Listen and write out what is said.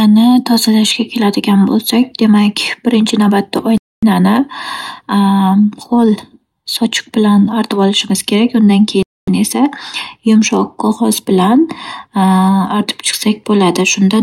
tozalashga keladigan bo'lsak, demak, birinchi navbatda oynani xo'l sochiq bilan artivolishimiz kerak. Undan keyin esa yumshoq qog'oz bilan artib chiqsak bo'ladi. Shunda